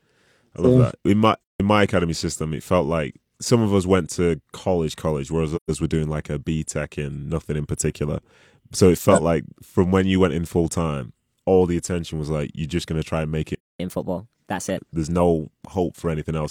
I love that. In my in my academy system, it felt like some of us went to college, college, whereas others were doing like a B Tech in nothing in particular. So it felt like from when you went in full time, all the attention was like you're just gonna try and make it in football. That's it. There's no hope for anything else.